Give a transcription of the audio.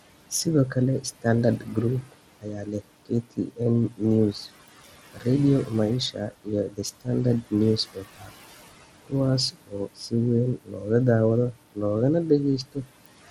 Sidoo kale, Standard Group ayaa leh KTN News, Radio Maisha, iyo The Standard Newspaper, kuwaas oo si weyn looga daawado loogana dhagaysto